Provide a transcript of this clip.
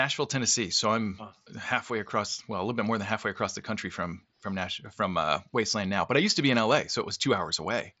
Nashville, Tennessee, so I'm halfway across. Well, a little bit more than halfway across the country from from Nash from uh, Wasteland now. But I used to be in LA, so it was two hours away.